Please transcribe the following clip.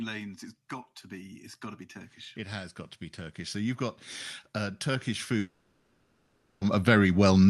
Lanes, it's got to be, it's got to be Turkish. It has got to be Turkish. So you've got uh, Turkish food a very well-known